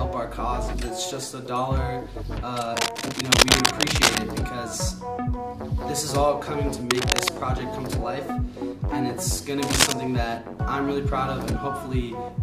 help our cause. If it's just a dollar, uh, you know, we would appreciate it because this is all coming to make this project come to life and it's going to be something that I'm really proud of and hopefully